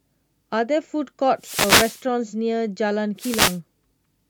are there food courts or restaurants near Jalan Kilang